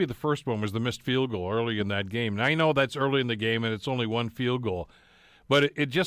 the first one was the missed field goal early in that game. And I know that's early in the game, and it's only one field goal, but it, it just